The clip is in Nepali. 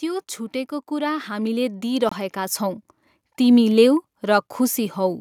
त्यो छुटेको कुरा हामीले दिइरहेका छौँ, तिमी लेऊ र खुसी होऊ।